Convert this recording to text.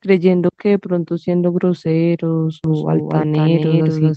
creyendo que de pronto siendo groseros o altaneros, así,